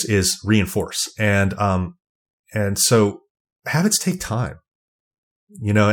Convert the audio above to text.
is reinforce. And, um, and so habits take time, you know,